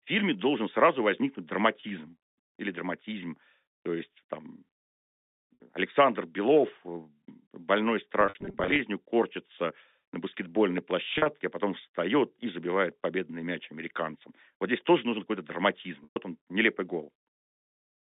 В фильме должен сразу возникнуть драматизм или драматизм. То есть там Александр Белов, э, больной страшной болезнью, корчится на баскетбольной площадке, а потом встает и забивает победный мяч американцам. Вот здесь тоже нужен какой-то драматизм. Вот он, нелепый гол.